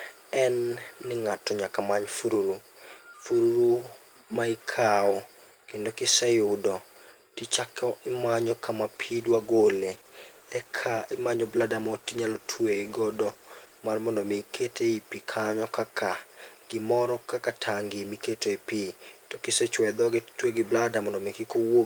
en ni ng'ato nyaka many fururu. Fururu ma ikawo kendo kiseyudo to ichako imanyo kama pi idwa gole. Eka imanyo blada moro to inyalo tweyo godo mar mondo mi ikete ei pi kanyo kaka gimoro kaka tangi mikete pi, to kisechuoyo e dhoge to itweyo gi blada mondo mi kik owuogi